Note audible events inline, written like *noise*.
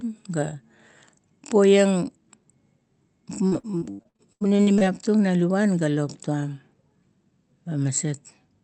gat, poiang *hesitation* ninimiap tung na luvuan ga lop tuam le maset